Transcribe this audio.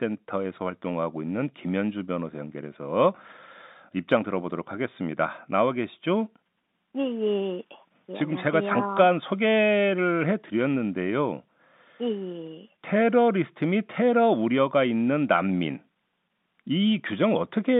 인권센터에서 활동하고 있는 김현주 변호사 연결해서 입장 들어보도록 하겠습니다. 나와 계시죠? 네, 예. 예. 지금 예. 제가 잠깐 소개를 해드렸는데요. 예. 예. 테러리스트 및 테러 우려가 있는 난민 이 규정 어떻게